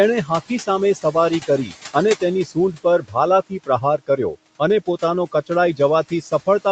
તેણે હાથી સામે સવારી કરી અને તેની સૂંઢ પર ભાલાથી પ્રહાર કર્યો અને પોતાનો કચડાઈ જવાથી સફળતાપૂર્વક